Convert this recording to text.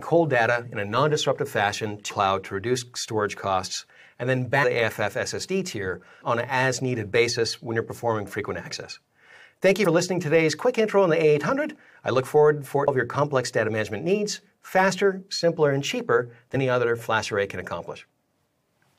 cold data in a non-disruptive fashion to cloud to reduce storage costs, and then back the AFF SSD tier on an as-needed basis when you're performing frequent access. Thank you for listening to today's quick intro on the A800. I look forward for it your complex data management needs faster, simpler, and cheaper than any other flash array can accomplish.